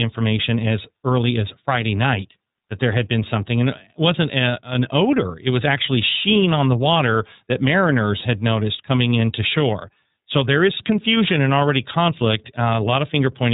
information as early as Friday night that there had been something. And it wasn't a, an odor, it was actually sheen on the water that mariners had noticed coming into shore. So there is confusion and already conflict, uh, a lot of finger pointing